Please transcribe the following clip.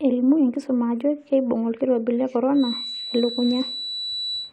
Elimu enkisuma ajo keibung olkirobi le korona elukunya.